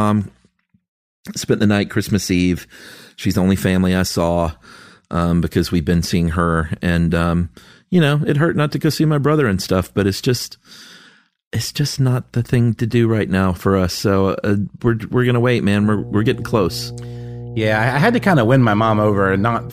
mom spent the night Christmas Eve. She's the only family I saw um, because we've been seeing her, and um, you know it hurt not to go see my brother and stuff. But it's just it's just not the thing to do right now for us. So uh, we're we're gonna wait, man. We're we're getting close. Yeah, I had to kind of win my mom over and not